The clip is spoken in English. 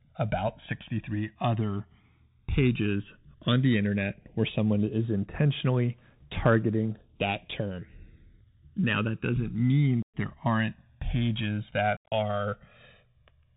about 63 other pages on the internet where someone is intentionally targeting that term. Now, that doesn't mean there aren't pages that are,